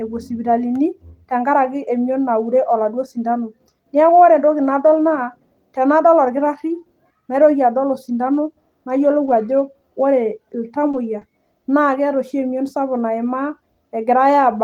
epuo sipitalini tenkaraki emion nature oo sindano neeku ore entoki nadol naa tenadol orkitari naa kaitoki adol oo Sidano nayiolou ajo ore. Oltamoyia naa keeta oshi emion sapuk naima egirai abak